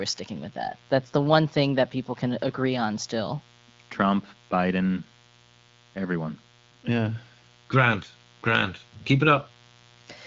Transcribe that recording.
we're sticking with that. That's the one thing that people can agree on still. Trump, Biden, everyone. Yeah. Grant, Grant, Keep it up.